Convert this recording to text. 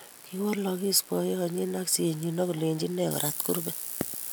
Kiwalogis boiyonyi ak sienyi akolenji inne korat kurubet